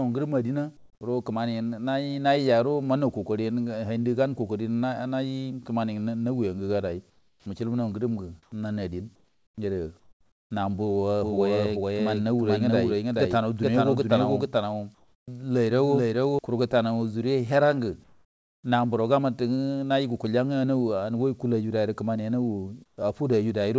ngrim ma adin ro kumani nai najiyyaro hindi munwo kokari yen hin kimani najuwon ge nge dai mu man adiru naburro kimani nauro nge dai dunie ngetuno nge layrawo nge nawi junya her ra nge nawi ra ga mattin nge gukul nge anugo kila guyo yu dai